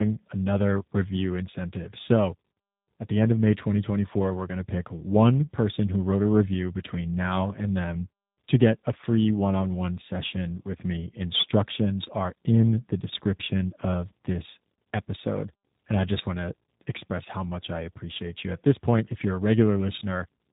doing another review incentive. So at the end of May 2024, we're going to pick one person who wrote a review between now and then to get a free one on one session with me. Instructions are in the description of this episode. And I just want to express how much I appreciate you. At this point, if you're a regular listener,